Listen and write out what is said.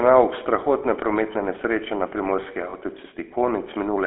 nauk strahotne prometne nesreče na primorski avtocesti konec minulega